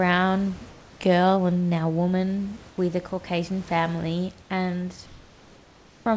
brown girl and now woman with a Caucasian family, and